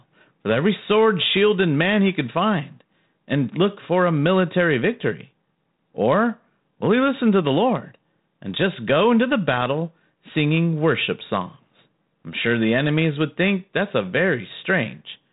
with every sword, shield, and man he could find and look for a military victory? Or will he listen to the Lord and just go into the battle singing worship songs? I'm sure the enemies would think that's a very strange